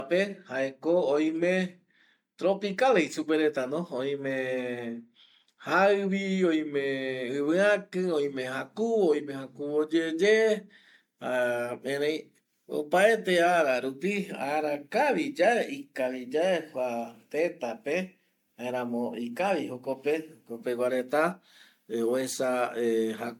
jaeko oime tropical jei superetano oime jaivi, oime iviaki, oime jakuvo, oime jakuvo yeye erei opaete ara rupi, ara kavi yae ikaviyae kua tëtape jaeramo ikavi jokope jokpeguareta ˂hesitation˃ oesa ˂hesitation˃